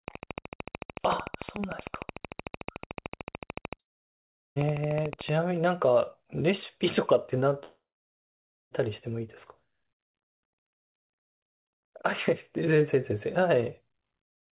あ、そうなんですか。えー、ちなみになんか、レシピとかってなんとたりしてもいいですか あ、いや先生、先生、はい。